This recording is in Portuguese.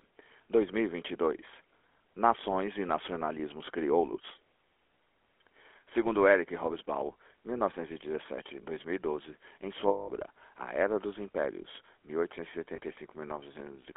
2022. Nações e nacionalismos crioulos. Segundo Eric Hobsbawm, 1917-2012, em sua obra A Era dos Impérios, 1875-1914,